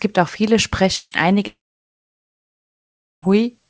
gibt auch viele Sprecher einigen Anhui